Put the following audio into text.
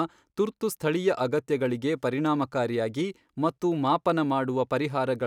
ತುರ್ತು ಸ್ಥಳೀಯ ಅಗತ್ಯಗಳಿಗೆ ಪರಿಣಾಮಕಾರಿಯಾಗಿ ಮತ್ತು ಮಾಪನ ಮಾಡುವ ಪರಿಹಾರಗಳನ್ನು